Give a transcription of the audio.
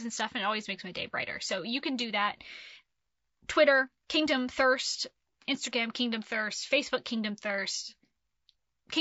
and stuff, and it always makes my day brighter. So you can do that. Twitter, Kingdom Thirst, Instagram, Kingdom Thirst, Facebook, Kingdom Thirst,